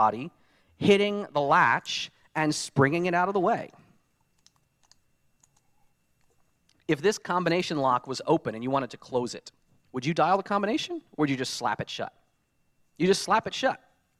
body, hitting the latch and springing it out of the way. If this combination lock was open and you wanted to close it, would you dial the combination or would you just slap it shut? You just slap it shut.